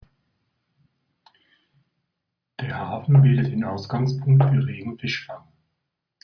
Der Hafen bildet den Ausgangspunkt für regen Fischfang.